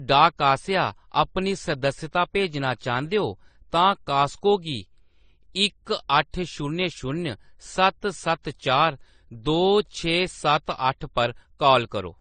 डाक आसेआ अपनी सदस्यता भेजना चांह्‌‌‌दे हो, तां कास्को गी इक अट्ठ शून्य शून्य सत्त सत्त चार दो छे सत्त अट्ठ पर काल करो।